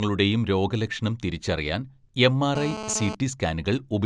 കാരണങ്ങളുടെയും രോഗലക്ഷണം തിരിച്ചറിയാൻ MRI, CT സ്കാനുകൾ